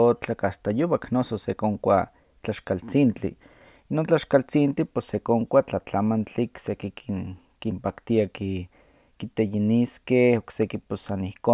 tiotlak asta yuwak noso sekonkua tlaxkaltzintli. Inon tlaxkaltzintli pus sekonkua tlatlamantli, seki kin- kinpaktia ki- kiteyiniskeh, okseki pus san ihkon